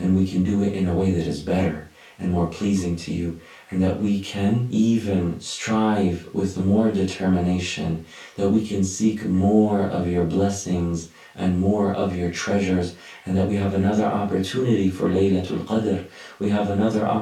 and we can do it in a way that is better and more pleasing to you and that we can even strive with more determination that we can seek more of your blessings and more of your treasures and that we have another opportunity for Laylatul Qadr we have another